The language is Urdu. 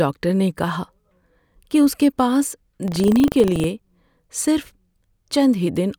ڈاکٹر نے کہا کہ اس کے پاس جینے کے لیے صرف چند ہی دن